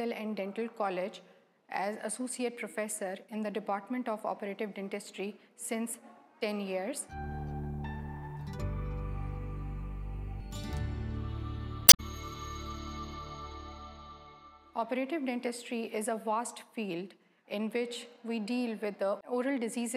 and Dental College as associate professor in the Department of Operative Dentistry since 10 years. Operative dentistry is a vast field in which we deal with the oral diseases